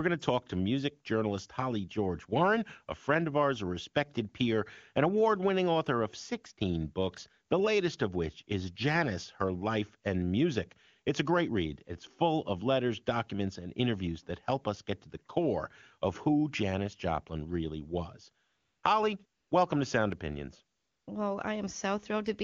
going to talk to music journalist Holly George Warren, a friend of ours, a respected peer, an award winning author of 16 books, the latest of which is Janis, Her Life and Music. It's a great read. It's full of letters, documents, and interviews that help us get to the core of who Janis Joplin really was. Holly, welcome to Sound Opinions. Well, I am so thrilled to